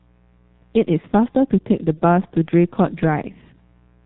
it is faster to take the bus to Draycott Drive